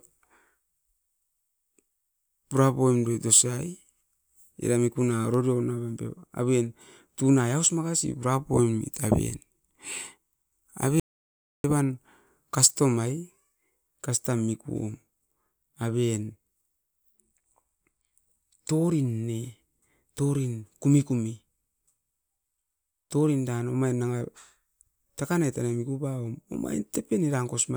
pura punoim poit osa ai. Era aven tunai aus makasi pura pauoim poit even kastom ai, torin ne eran omain tepen kosingare